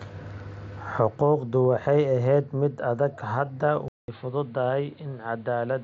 Xuquuqdu waxay ahayd mid adag. Hadda way fududahay in cadaalad